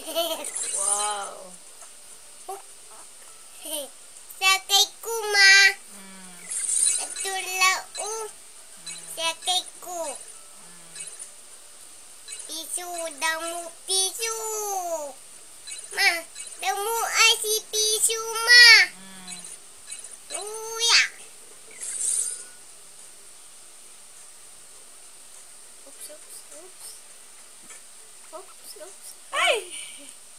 tahu Seteku Pisu Damu pisu Ma Damu asi pisu ma